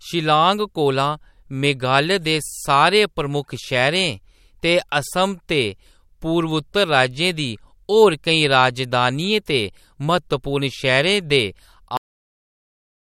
शिल्लाँग कोला मेघालय दे सारे प्रमुख शैह्‌‌‌रें ते असम ते पूरव-उत्तर राज्यें दी होर केईं राजधानियें ते म्हत्तवपूर्ण शैह्‌‌‌रें द